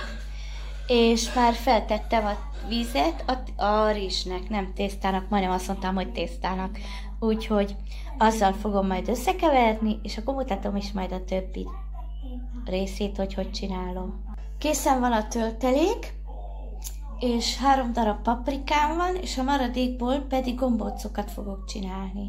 és már feltettem a vizet a, a rizsnek, nem tésztának, majdnem azt mondtam, hogy tésztának. Úgyhogy azzal fogom majd összekeverni, és akkor mutatom is majd a többi részét, hogy hogy csinálom. Készen van a töltelék, és három darab paprikám van, és a maradékból pedig gombócokat fogok csinálni.